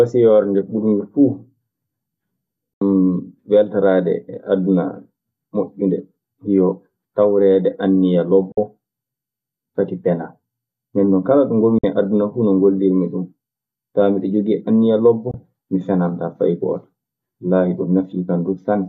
Wasiyawal nde ɓurmi fuu, weltoraade e aduna moƴƴunde, yo tawreede anniya lobbo, fati penaa. Ndeen non kala ɗo ngommi e aduna fuu no ngollirmi ɗun faa meɗe jogii anniya lobbo, mi fenantaa fay gooto wallaaahi ɗun nafii kan duu sanne.